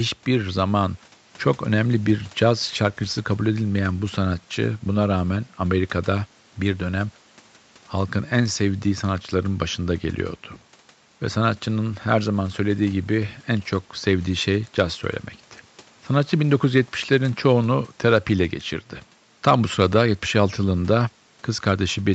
hiçbir zaman çok önemli bir caz şarkıcısı kabul edilmeyen bu sanatçı buna rağmen Amerika'da bir dönem halkın en sevdiği sanatçıların başında geliyordu. Ve sanatçının her zaman söylediği gibi en çok sevdiği şey caz söylemekti. Sanatçı 1970'lerin çoğunu terapiyle geçirdi. Tam bu sırada 76 yılında kız kardeşi